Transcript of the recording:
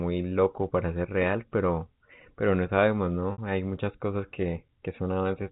muy loco para ser real, pero, pero no sabemos, ¿no? Hay muchas cosas que, que son avances